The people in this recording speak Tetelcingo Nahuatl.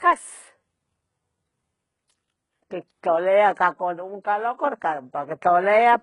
quitlalia cucalucaroua ompa quitlalia